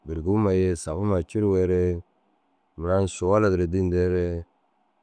bûrbuuma ye sabu huma ye curuuere mura na šuwala duro dîndeere.